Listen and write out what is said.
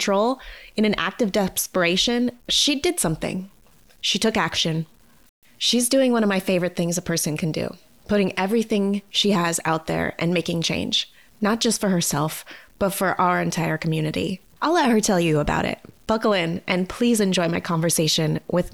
control, in an act of desperation, she did something. She took action. She's doing one of my favorite things a person can do putting everything she has out there and making change, not just for herself, but for our entire community. I'll let her tell you about it. Buckle in and please enjoy my conversation with